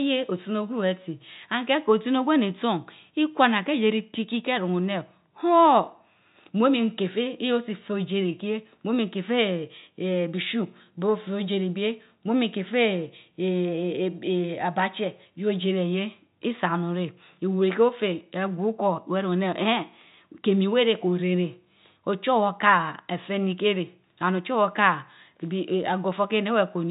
eeyeh otsin egwi atsi and ké vch tech of sin gwen itson, ikwang kah aliti arun anó hunn! mo mi kehpén jiosi feh Jeribie, mo mi keh feh eeen ishoe biofen veribie mo mi kelifch eeen abache yio de egie, I sa Onun reh. iwiri kó oféh, agwe uscir wehrin ane keh mi weh reh, Koréréh. Ochówor kaa a feèni keh réh and ochowar kaa agófor kéh weh keh oni